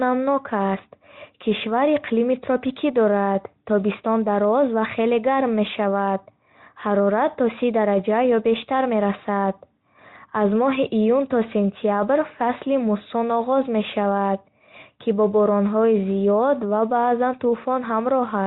намнок аст. Кишвар иқлими тропикӣ дорад: тобистон дароз ва хеле гарм мешавад, ҳарорат то сӣ дараҷа ё бештар мерасад. Аз моҳи июн то сентябр фасли муссон оғоз мешавад, ки бо боронҳои зиёд ва баъзан тӯфон ҳамроҳ